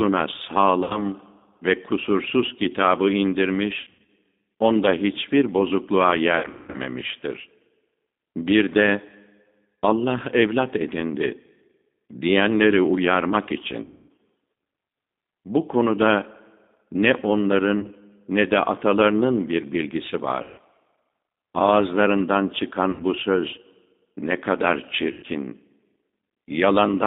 kuluna sağlam ve kusursuz kitabı indirmiş, onda hiçbir bozukluğa yer vermemiştir.'' Bir de Allah evlat edindi diyenleri uyarmak için. Bu konuda ne onların ne de atalarının bir bilgisi var. Ağızlarından çıkan bu söz ne kadar çirkin. Yalandan